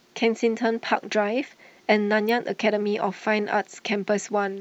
Kensington Park Drive and Nanyang Academy of Fine Arts Campus one